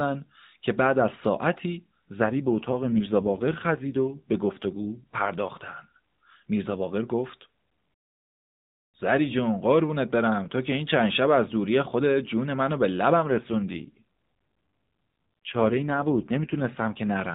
رفتن که بعد از ساعتی زری به اتاق میرزا باقر خزید و به گفتگو پرداختن میرزا باقر گفت زری جون قربونت برم تو که این چند شب از دوری خود جون منو به لبم رسوندی چاره نبود نمیتونستم که نرم